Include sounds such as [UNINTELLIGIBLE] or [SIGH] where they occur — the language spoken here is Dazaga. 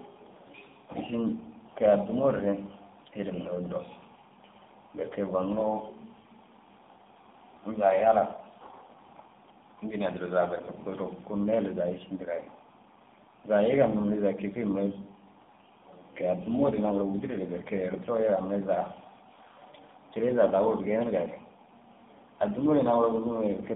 mîšil kôi addimuure [UNINTELLIGIBLE] berke bonuroo zaga yala gûrsaa yalaa dînaa duro zaga berke kuu ru kuu meele ru zaga išindigaa ye zaga yege nuruu mire zaga kêefiye mire ru kee addimuure ru ina gura wûdureere berke yerdiroo yegaa mire zaga teere zaga daguruu ru geenirigaare addimuu ru ina wûruŋo berke